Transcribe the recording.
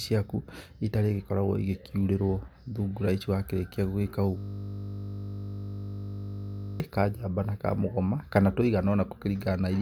ciaku itarĩgĩkoragwo ikiurĩrwo. Thungura ici wakĩrĩkia gwĩka ũguo, ka njamba na ka mũgoma, kana tũigana ũ na kũringana na ũrĩa